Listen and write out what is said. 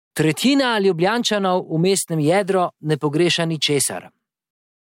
Tretjina Ljubljančanov v mestnem jedru ne pogreša ničesar.